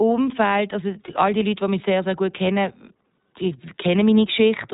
Umfeld, also all die Leute, die mich sehr, sehr gut kennen, die kennen meine Geschichte